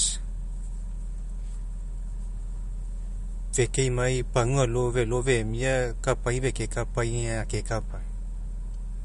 fekaimai pagua aloa felo femia kapai fekekapai aga akekapai.